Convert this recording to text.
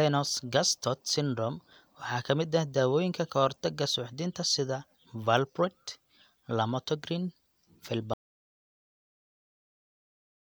Lennox Gastaut syndrome waxaa ka mid ah dawooyinka ka hortagga suuxdinta sida valproate, lamotrigine, felbamate,